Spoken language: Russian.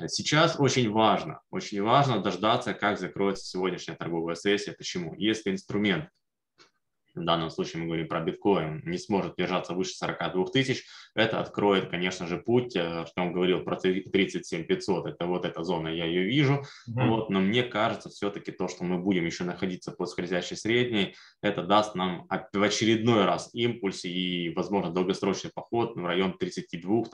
Сейчас очень важно, очень важно дождаться, как закроется сегодняшняя торговая сессия. Почему? Если инструмент в данном случае мы говорим про биткоин, не сможет держаться выше 42 тысяч, это откроет, конечно же, путь, что э, он говорил про 37 500, это вот эта зона, я ее вижу, mm-hmm. вот, но мне кажется все-таки то, что мы будем еще находиться под скользящей средней, это даст нам в очередной раз импульс и, возможно, долгосрочный поход в район 32,